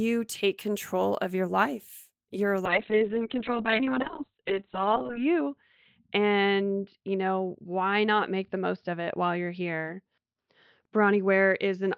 you take control of your life. Your life isn't controlled by anyone else, it's all you. And, you know, why not make the most of it while you're here? Bronnie Ware is an